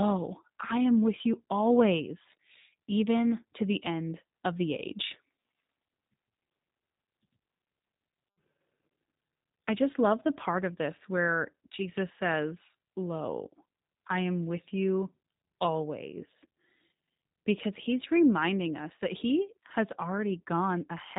lo, I am with you always, even to the end of the age. I just love the part of this where Jesus says, lo. I am with you always. Because he's reminding us that he has already gone ahead,